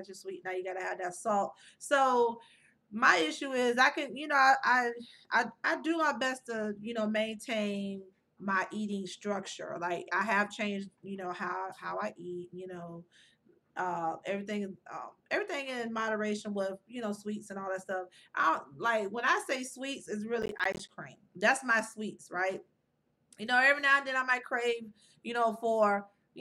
your sweet now you got to have that salt so my issue is i can you know I, I i i do my best to you know maintain my eating structure like i have changed you know how how i eat you know uh everything uh, everything in moderation with you know sweets and all that stuff i like when i say sweets is really ice cream that's my sweets right you know, every now and then I might crave, you know, for